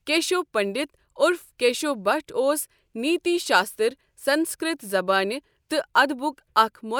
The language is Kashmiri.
کیشو پٔنڈت عرف کیشو بھٹ اوس نیتی شاستر سنسکرٛت زبانہ تہٕ ادبک اکھ